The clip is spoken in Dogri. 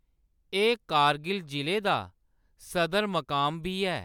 एह्‌‌ कारगिल जिले दा सदर-मकाम बी ऐ।